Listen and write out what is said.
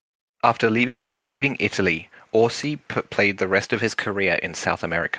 After leaving Italy, Orsi played the rest of his career in South America.